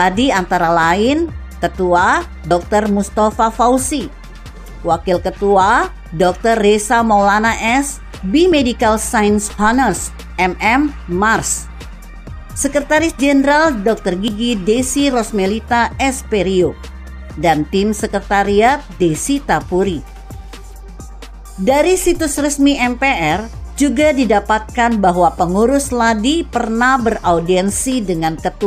Ladi antara lain Ketua Dr. Mustafa Fauzi, Wakil Ketua Dr. Reza Maulana S, B Medical Science Honors, MM Mars. Sekretaris Jenderal Dr. Gigi Desi Rosmelita S Perio, dan tim sekretariat Desi Tapuri. Dari situs resmi MPR, juga didapatkan bahwa pengurus Ladi pernah beraudiensi dengan Ketua